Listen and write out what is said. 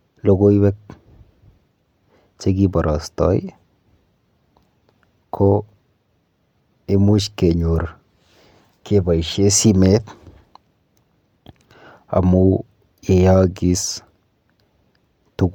lokoiwek chekiborostoi ko imuch kenyor keboishe simet amu yo kiyookis